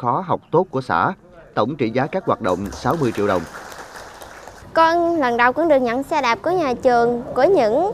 khó học tốt của xã. Tổng trị giá các hoạt động 60 triệu đồng. Con lần đầu con được nhận xe đạp của nhà trường Của những